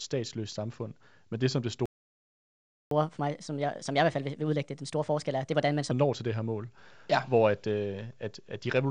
statsløst samfund. Men det som det store for mig, som jeg, som jeg i hvert fald vil, vil udlægge det, den store forskel er, det er, hvordan man så når til det her mål. Ja. Hvor at, øh, at, at de